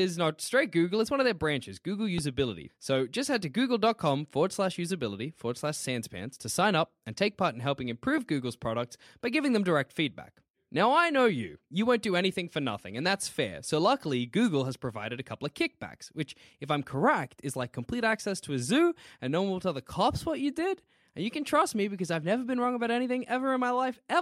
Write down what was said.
is not straight Google, it's one of their branches, Google Usability. So just head to google.com forward slash usability forward slash sanspants to sign up and take part in helping improve Google's products by giving them direct feedback. Now, I know you. You won't do anything for nothing, and that's fair. So, luckily, Google has provided a couple of kickbacks, which, if I'm correct, is like complete access to a zoo, and no one will tell the cops what you did. And you can trust me because I've never been wrong about anything ever in my life,